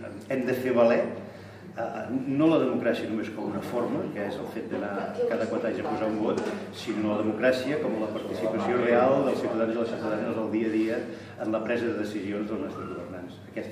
hem de fer valer eh, no la democràcia només com una forma, que és el fet d'anar cada quatre anys a posar un vot, sinó la democràcia com la participació real dels ciutadans i les ciutadanes al dia a dia en la presa de decisions dels nostres governants. Aquesta